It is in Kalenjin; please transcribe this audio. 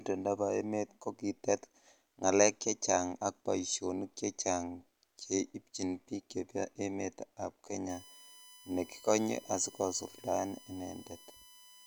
nebo emet ko kitet ngalek chechang ak boisionik chechang cheityin biik chemiten emet ab Kenya chekikonye asikosuldaen inended